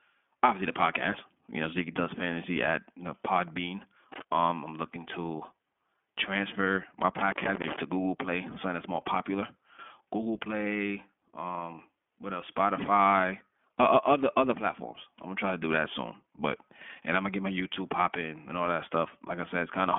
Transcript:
obviously the podcast you know, Zeke does fantasy at you know, Podbean. Um, I'm looking to transfer my podcast maybe to Google Play, something that's more popular. Google Play, um, what else? Spotify, uh, other other platforms. I'm gonna try to do that soon, but and I'm gonna get my YouTube popping and all that stuff. Like I said, it's kind of